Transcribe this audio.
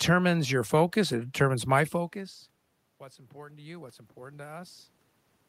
determines your focus, it determines my focus, what's important to you, what's important to us.